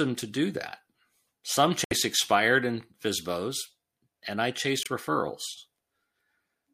to do that? Some chase expired and FSBOs, and I chase referrals.